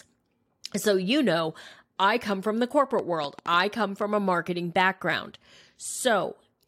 So, you know, I come from the corporate world. I come from a marketing background. So